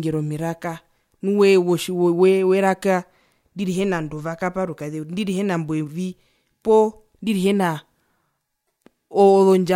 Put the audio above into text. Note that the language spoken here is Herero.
meraka nu we we weraka ndirihena ndova kaparukaze ndirihena embo evi poo ndirihena oo oo ozondjambu